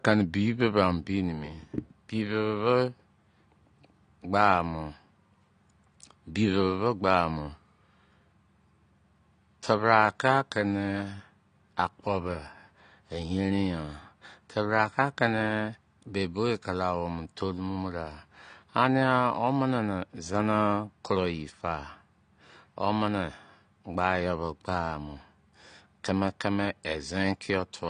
kene bi bebeem bi mene ye be be gba mo bi be be me gba mo bi be be me gba mo te bra ka kene akpo be e yerin yan tebra ka kene ba bo kala awo bo mo tulumo mi da ane omene ne zene kro ye fa omene gba yo ke gba mo teme keme ezon ki yo tuwa